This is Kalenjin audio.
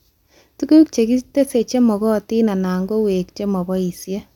Tuguk chekites chemagatin anan kowek neboishee